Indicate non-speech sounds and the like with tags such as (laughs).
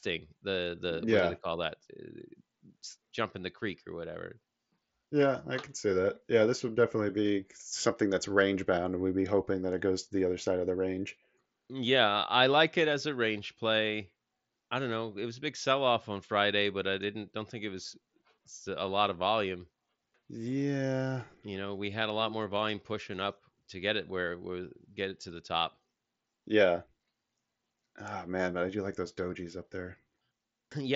the the yeah. what do they call that? Uh, Jump in the creek or whatever. Yeah, I can see that. Yeah, this would definitely be something that's range bound, and we'd be hoping that it goes to the other side of the range. Yeah, I like it as a range play. I don't know. It was a big sell off on Friday, but I didn't don't think it was a lot of volume. Yeah, you know, we had a lot more volume pushing up to get it where we get it to the top. Yeah. Ah oh, man, but I do like those dojis up there. (laughs)